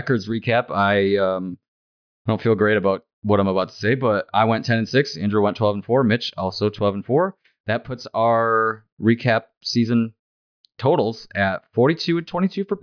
records recap. I um, don't feel great about what I'm about to say, but I went 10 and 6. Andrew went 12 and 4. Mitch also 12 and 4. That puts our recap season totals at 42 and 22 for